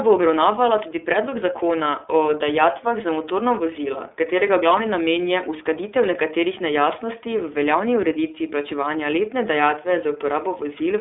bo obravnavala tudi predlog zakona o dajatvah za motorna vozila, katerega glavni namen je uskladitev nekaterih nejasnosti v veljavni ureditvi plačevanja letne dajatve za uporabo vozil